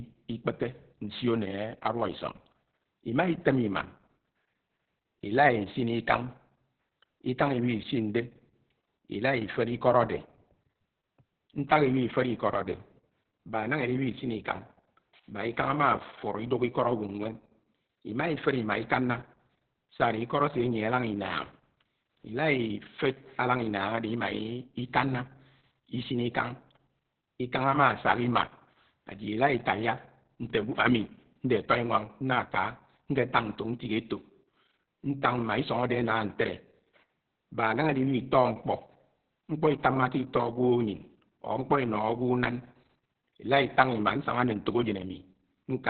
ikpeke nsio ne aluó isoñg. Imaa item imaa, ila isin ikáng, ikáng ibihi sin de ila ifed iḱod ñtak ibihi fed ikód ade baak nañgá idibi Iain baak ikáng amá 'furo iduk ikót àgwo nwen imaa ifed imaa ikána sa ade ikót ase nyie adañga inaañ ila ifed adañga inaañ ade imaa ikaña isin ikáng. Ikáng ama sak imaa ajid ilá ikáyá ntè gwo ami nde ató inwáng nkaa nke tang ntok ntihẽ etõ, ñtáng mma isóng ade ana ntele mbák nañga ed'ibi itọ ñkpó, ñkpọ́ itamãkẽ itọ́ agwo ányin or nkpó inọ́họ́ ágwo únán. Ila itang imaa nsaña ne ntokájen ami nkaa